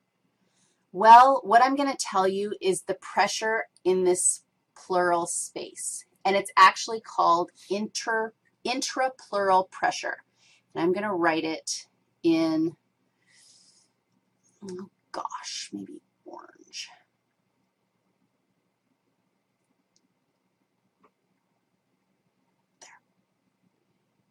Well, what I'm going to tell you is the pressure in this pleural space, and it's actually called inter, intrapleural pressure. And I'm going to write it in, oh gosh, maybe